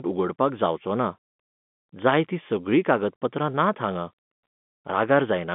उगडपाक जावचो ना. जाय तीं सगळीं कागदपत्रां नात हांगां. रागार जायनाका.